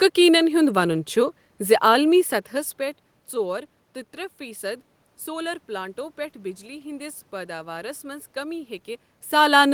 محققینَن ہُنٛد ونن چھ زِ عالمی سطحَس پٮ۪ٹھ، ژور تہِ ترٛے فیصد سولر پلانٹَو پٮ۪ٹھٕ بجلی ہٕنٛدِس پیداوارَس منٛز کمی ہیٚکہِ سالانہٕ